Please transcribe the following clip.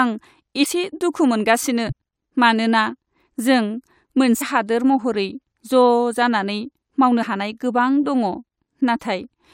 एसे दुखु मोनगासिनो मानोना जों मोनसे हादोर महरै ज' जानानै मावनो हानाय गोबां दङ, नाथाय